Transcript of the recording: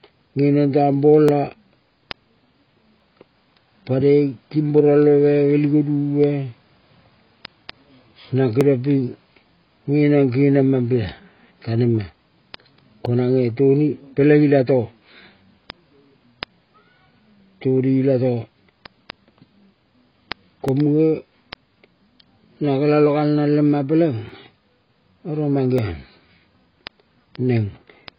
ngeneng tang bo-ong la. Panoi kimboralveme ngeli gonuvume nang keniong ping nge neng kene mampea konange toni peleng ilatogo. Toni ilatogo ko muge na gelale gal nang lema pelenge oro mangeong meng.